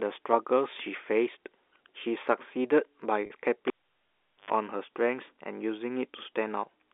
the struggles she faced she succeeded by capitalising on her strengths and using IT to stand out